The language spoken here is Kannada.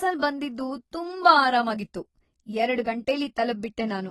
ಬಂದಿದ್ದು ತುಂಬಾ ಆರಾಮಾಗಿತ್ತು, ಎರಡು ಗಂಟೆಲಿ ತಲುಪ್‌ಬಿಟ್ಟೆ ನಾನು.